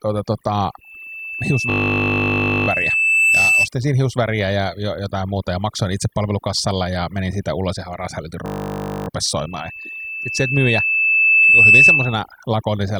tota, tota, hiusväriä. Ja ostin siinä hiusväriä ja jo, jotain muuta ja maksoin itse palvelukassalla ja menin siitä ulos ja varashälytin rupesi soimaan. Sitten se, että myyjä – niin hyvin semmoisena lakonisella